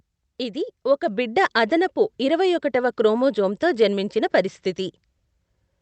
ఇది ఒక బిడ్డ అదనపు ఇరవైఒకటవ క్రోమోజోమ్తో జన్మించిన పరిస్థితి.